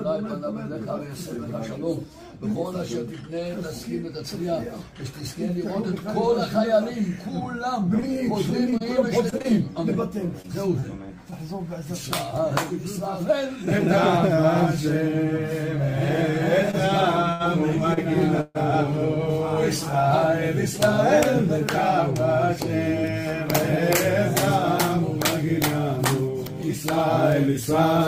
פנה אליך ויעשה לך שלום. בכל אשר תפנה תסכים ותצליח, ושתזכה לראות את כל החיילים, כולם, חוזרים בריאים ושלמים. זהו זה. תחזור בעזרת ישראל, ישראל, ישראל, נדע השם, את ומגילנו, ישראל, ישראל,